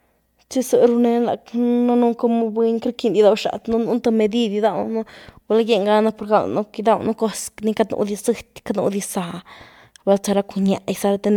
xi zy runen danunu como buny, queity rquindi guydaw xathnu nu’ te medid ghydawnu, gula gyen ganu por ghydawnu, ghydawnu cos ni queity nu’ di zëty, cat nu’ di zah, val za ra cunyia za ra, te